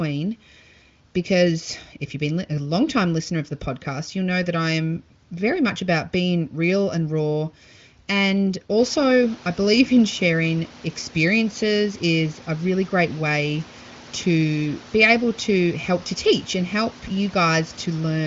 between because if you've been a long time listener of the podcast, you'll know that I am very much about being real and raw. And also, I believe in sharing experiences is a really great way to be able to help to teach and help you guys to learn